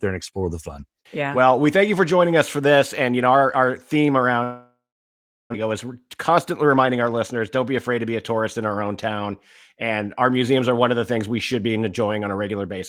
there and explore the fun. Yeah. Well, we thank you for joining us for this. And, you know, our, our theme around is we're constantly reminding our listeners don't be afraid to be a tourist in our own town. And our museums are one of the things we should be enjoying on a regular basis.